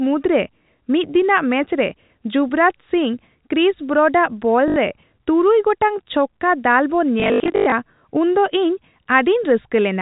ᱢᱩᱫᱽᱨᱮ ᱢᱤᱫ ᱫᱤᱱᱟᱜ ᱢᱮᱪᱨᱮ ᱡᱩᱵᱚᱨᱟᱡᱽ ᱥᱤᱝ ᱠᱨᱤᱥ ᱵᱨᱚᱰᱼᱟᱜ ᱵᱚᱞ ᱨᱮ ᱛᱩᱨᱩᱭ ᱜᱚᱴᱟᱝ ᱪᱷᱚᱠᱠᱟ ᱫᱟᱞ ᱵᱚ ᱧᱮᱧ ᱠᱮᱫᱮᱭᱟ ᱩᱱᱫᱚ ᱤᱧ ᱟᱹᱰᱤᱧ ᱨᱟᱹᱥᱠᱟᱹ ᱞᱮᱱᱟ